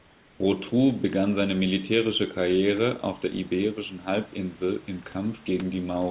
Rotrou begann seine militärische Karriere auf der Iberischen Halbinsel im Kampf gegen die